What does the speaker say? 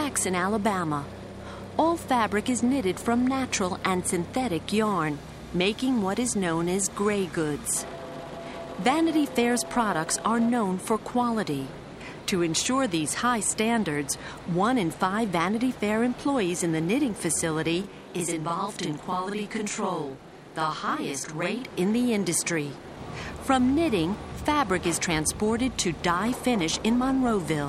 Jackson, Alabama. All fabric is knitted from natural and synthetic yarn, making what is known as gray goods. Vanity Fair's products are known for quality. To ensure these high standards, one in five Vanity Fair employees in the knitting facility is involved in quality control, the highest rate in the industry. From knitting, fabric is transported to dye finish in Monroeville.